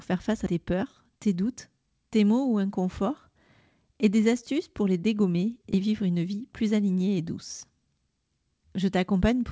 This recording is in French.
faire face à tes peurs, tes doutes, tes maux ou inconforts, et des astuces pour les dégommer et vivre une vie plus alignée et douce. Je t'accompagne pour